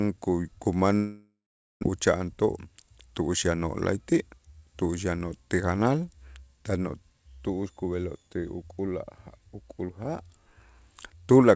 ku- kumanoo' ucha'antoo' tu'ux yanoo' la'ayti', tu'ux yanoo' ti janal, tan u tu'ux kub'eloo' ti uk'ul a' uk'ul ja' tulakal